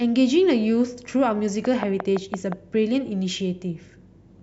engaging the youth through our musical heritage is a brilliant initiative